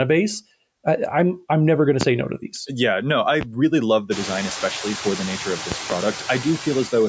base I, am I'm, never going to say no to these. Yeah, no, I really love the design, especially for the nature of this product. I do feel as though